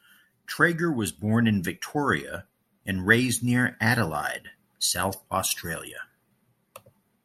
Traeger was born in Victoria, and raised near Adelaide, South Australia.